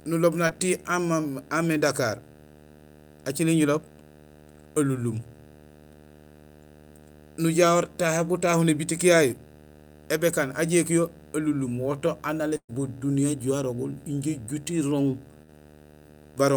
nuloob natihi aamé Dakar, ajilool jiloob alunlum, nujahoor tahé butahu nébitik yayu ébékaan á jéék yo alunlum. Woto aan alét bo duniyee hajuhé arogul injé ijuut irooŋ